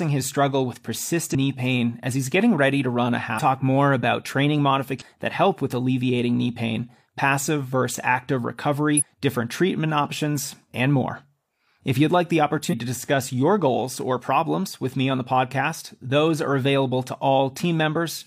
his struggle with persistent knee pain as he's getting ready to run a half talk more about training modifications that help with alleviating knee pain, passive versus active recovery, different treatment options, and more. If you'd like the opportunity to discuss your goals or problems with me on the podcast, those are available to all team members.